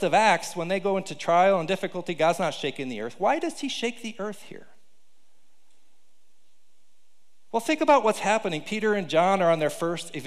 of Acts, when they go into trial and difficulty, God's not shaking the earth. Why does he shake the earth here? Well, think about what's happening. Peter and John are on their first